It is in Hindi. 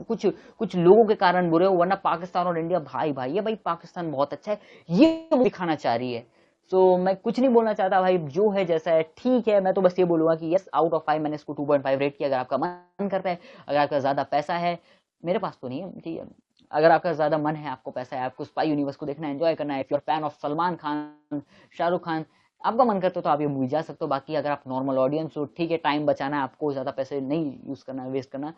कुछ कुछ लोगों के कारण बुरे हुए वरना पाकिस्तान और इंडिया भाई भाई है भाई पाकिस्तान बहुत अच्छा है ये दिखाना चाह रही है सो so, मैं कुछ नहीं बोलना चाहता भाई जो है जैसा है ठीक है मैं तो बस ये बोलूँगा कि यस आउट ऑफ फाइव मैंने इसको टू पॉइंट फाइव रेट किया अगर आपका मन करता है अगर आपका ज़्यादा पैसा है मेरे पास तो नहीं है ठीक है अगर आपका ज़्यादा मन है आपको पैसा है आपको स्पाई यूनिवर्स को देखना है एंजॉय करना है if you are fan of Salman Khan Shahrukh Khan आपका मन करता हो तो आप ये मूवी जा सकते हो बाकी अगर आप नॉर्मल ऑडियंस हो ठीक है टाइम बचाना है आपको ज़्यादा पैसे नहीं यूज़ करना है वेस्ट करना